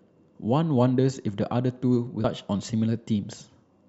one wonders if the other two will touch on similar themes